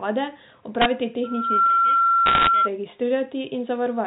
čelade, opraviti tehnični pregled, mopede registrirati in zavarovati.